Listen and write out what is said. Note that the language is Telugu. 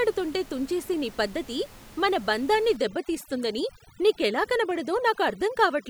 మాట్లాడుతుంటే తుంచేసే నీ పద్ధతి మన బంధాన్ని దెబ్బ తీస్తుందని నీకెలా కనబడదో నాకు అర్థం కావట్లేదు.